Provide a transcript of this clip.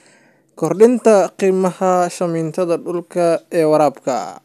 Kordhinta qiimaha sahaminta dhulka ee waraabka.